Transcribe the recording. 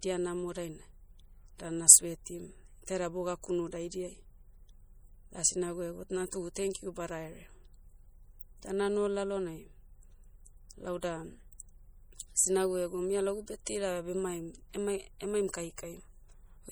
dia namo dainai, da naswetim. Teda bogakunu daidiai. Da sinagu ego natugu tenkiu badaherea. Da nanoho lalonai, lauda, sinagu egoum ia lagu betdei da bemaim, emai- emaim kahikahi.